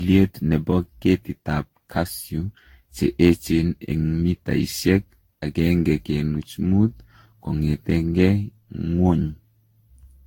ne bo keetikap Kasyu che eecheen eng' mitaisyek 1.5 kong'ete ng'wony.